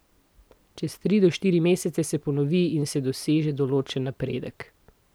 Čez tri do štiri mesece se ponovi in se doseže določen napredek.